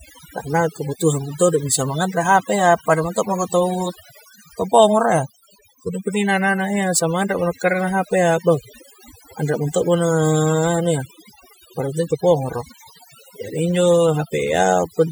karena kebutuhan mentodo nu samang anre hp iya pada mento' mako tau pongoro iya kunni-kunni na anak-anak a iya samang anre mo na karena hp iya bou anre mento' mo na anu iya pada mento' i tu pongoro jadi injo hp a penting